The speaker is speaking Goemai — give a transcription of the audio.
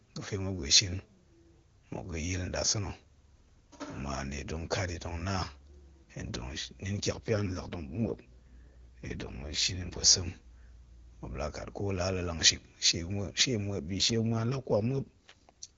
ga̱fe muop ga̱shin mmuk ga̱yil nɗasa̱na̱, kuma hen nɗe tong kat yi tong na, hen tong shi, hen tong nin tyakpya na̱ zak pa̱ muop ɗe tong ma̱shin yi mpue sem, muop la kat ko lala langshin bi shie bi shie muan la kwam muop,